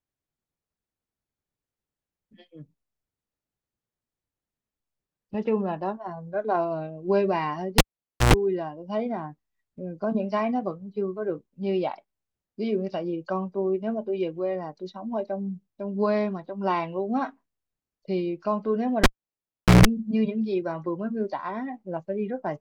nói chung là đó là đó là quê bà thôi chứ tôi là tôi thấy là ừ, có những cái nó vẫn chưa có được như vậy ví dụ như tại vì con tôi nếu mà tôi về quê là tôi sống ở trong trong quê mà trong làng luôn á thì con tôi nếu mà nó những như những gì bà vừa mới miêu tả á, là phải đi rất là